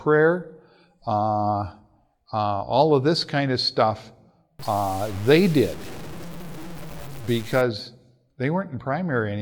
prayer. Uh, uh, all of this kind of stuff uh, they did because they weren't in primary